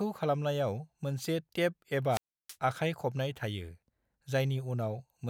खालामनायाव मोनसे टेप एबा आखाइ खबनाय थायो, जायनि उनाव